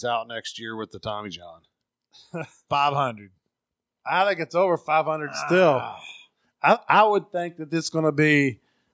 out next year with the Tommy John? 500. I think it's over 500 still. Ah. I, I would think that this is going to be